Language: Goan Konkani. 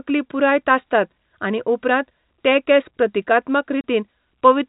तकली पुराय तासतात आनी उपरांत ते केंस प्रतिकात्मक रितीन पवित्र